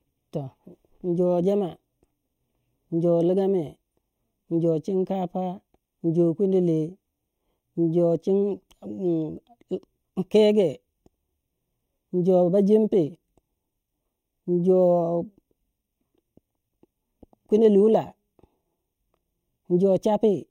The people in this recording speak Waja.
Toh injoh jama, injoh ligame, injoh chinkapa, injoh kwendele injoh kege, injoh bajimpi, injoh kwendele wuu lah, injoh chapi,